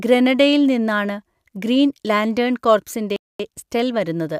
ഗ്രെനഡയിൽ നിന്നാണ് Green Lantern കോർപ്സിന്റെ സ്റ്റെൽ വരുന്നത്.